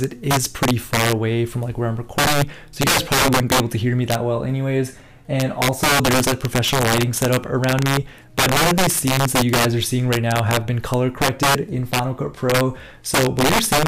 it is pretty far away from like where I'm recording. So you guys probably wouldn't be able to hear me that well anyways and also there's like professional lighting setup around me but none of these scenes that you guys are seeing right now have been color corrected in Final Cut Pro. So what you're seeing